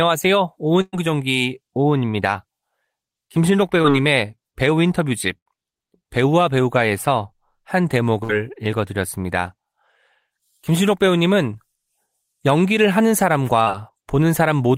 안녕하세요. 오은영 기종기 오은입니다. 김신록 배우님의 배우 인터뷰집 배우와 배우가에서 한 대목을 읽어드렸습니다. 김신록 배우님은 연기를 하는 사람과 보는 사람